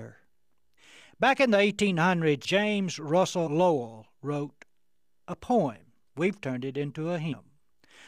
Back in the 1800s, James Russell Lowell wrote a poem. We've turned it into a hymn.